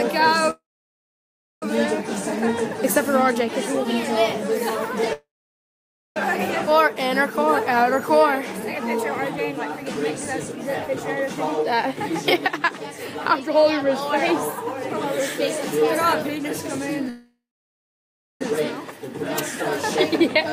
on. Except for RJ, because Core, inner core, outer core picture RJ and like freaking makes us picture. yeah. After all his face. I got a penis coming in yeah.